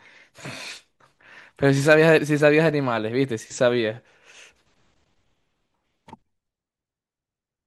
pero si sabías, si sabías animales, ¿viste? Si sabías.